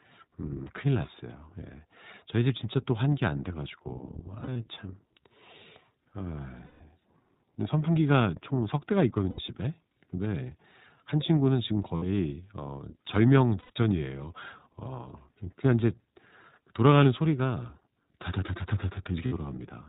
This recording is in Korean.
음, 큰일 났어요. 예. 저희 집 진짜 또 환기 안 돼가지고, 아이, 참. 아 선풍기가 총석 대가 있거든요, 집에. 근데 한 친구는 지금 거의, 어, 절명 직전이에요. 어, 그냥 이제 돌아가는 소리가 다다다다다다다 이렇게 돌아갑니다.